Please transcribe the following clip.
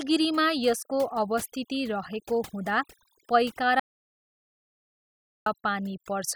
निलगिरीमा यसको अवस्थिति रहेको हुँदा पइकारामा पानी पर्छ।